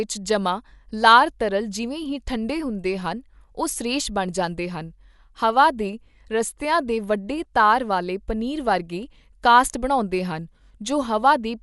ਵਿੱਚ ਜਮ੍ਹਾਂ ਲਾਰ ਤਰਲ ਜਿਵੇਂ ਹੀ ਠੰਢੇ ਹੁੰਦੇ ਹਨ, ਉਹ ਸਰੇਸ਼ ਬਣ ਜਾਂਦੇ ਹਨ, ਹਵਾ ਦੇ ਰਸਤਿਆਂ ਦੇ ਵੱਡੇ ਤਾਰ ਵਾਲੇ ਪਨੀਰ ਵਰਗੇ ਕਾਸਟ ਬਣਾਉਂਦੇ ਹਨ, ਜੋ ਹਵਾ ਦੇ